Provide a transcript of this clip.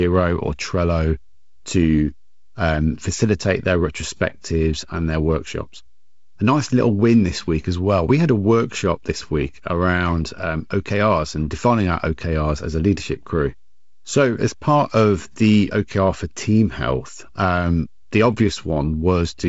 Miro or Trello to um, facilitate their retrospectives and their workshops a nice little win this week as well. We had a workshop this week around um, OKRs and defining our OKRs as a leadership crew. So, as part of the OKR for team health, um, the obvious one was to